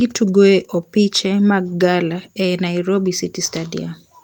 gi tugoe opiche mag gala e Nairobi City Stadium